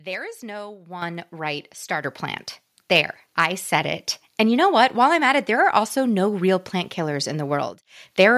There is no one right starter plant. There, I said it. And you know what? While I'm at it, there are also no real plant killers in the world. There